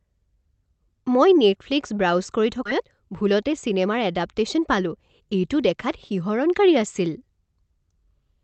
মই Netflix browse কৰি থকাৰ সময়ত ভুলতে চিনেমাৰ এডাপটেশ্যন পালো। এইটো দেখাত শিহৰণকাৰী আছিল!